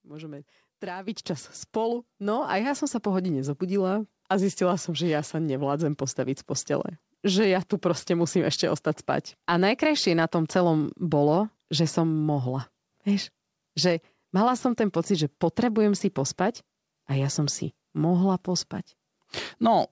môžeme tráviť čas spolu. No a ja som sa po hodine zobudila a zistila som, že ja sa nevládzem postaviť z postele. Že ja tu proste musím ešte ostať spať. A najkrajšie na tom celom bolo, že som mohla. Vieš, že mala som ten pocit, že potrebujem si pospať a ja som si mohla pospať. No,